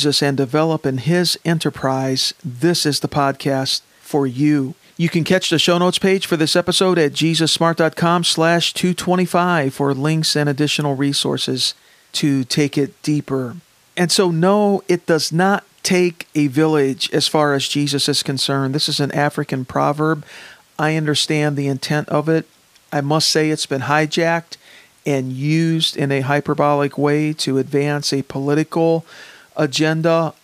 and develop in his enterprise, this is the podcast for you. You can catch the show notes page for this episode at jesussmart.com slash 225 for links and additional resources to take it deeper. And so, no, it does not take a village as far as Jesus is concerned. This is an African proverb. I understand the intent of it. I must say it's been hijacked and used in a hyperbolic way to advance a political agenda,